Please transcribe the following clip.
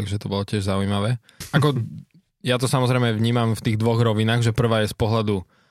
takže to bolo tiež zaujímavé. Ako, ja to samozrejme vnímam v tých dvoch rovinách, že prvá je z pohľadu